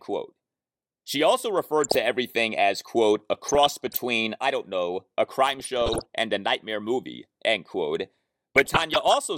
quote. She also referred to everything as, quote, a cross between, I don't know, a crime show and a nightmare movie, end quote. But Tanya also